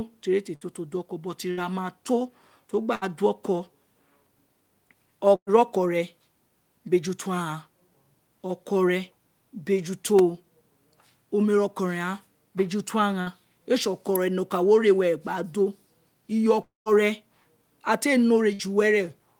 té́ do oko but ira ma to ti won gba do oko, ogua oko bé juto aghan ira ọkọ béjuto ghan, aneré ré ọkọ re. ghanbejuto ghan éè sé ọkọ re nokan wo ré uwee gbáà do, iyé re, ira ti éè ne oré ju were i